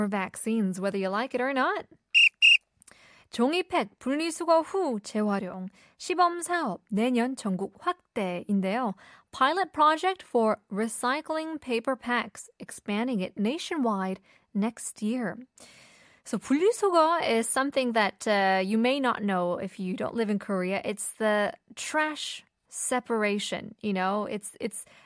vaccines, whether you like it or not. 종이팩 분리수거 후 재활용, 시범 사업 내년 전국 확대인데요. Pilot project for recycling paper packs, expanding it nationwide next year. So 분리수거 is something that uh, you may not know if you don't live in Korea. It's the trash separation. You know, it's it's